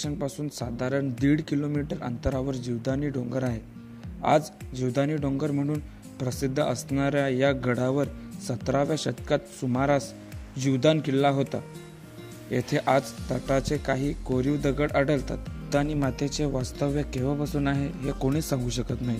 स्टेशनपासून साधारण दीड किलोमीटर अंतरावर जीवदानी डोंगर आहे आज जीवदानी डोंगर म्हणून प्रसिद्ध असणाऱ्या या गडावर सतराव्या शतकात सुमारास जीवदान किल्ला होता येथे आज तटाचे काही कोरीव दगड आढळतात आणि मातेचे वास्तव्य केव्हापासून आहे हे कोणीच सांगू शकत नाही